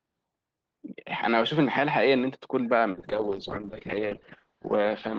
انا بشوف ان الحياه الحقيقيه ان انت تكون بقى متجوز وعندك عيال وفاهم